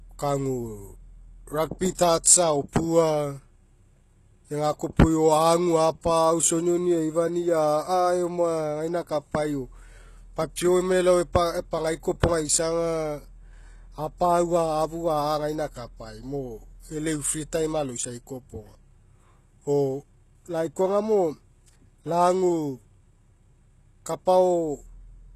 kimi